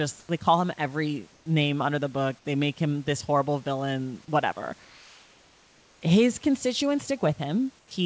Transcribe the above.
just, they call him every name under the book. They make him this horrible villain, whatever. His constituents stick with him.